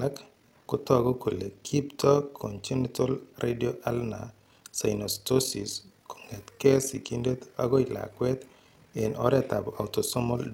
ko toku kole kiipto congenital radio ulnar synostosis kong'etke sigindet akoi lakwet eng' oretab autosomal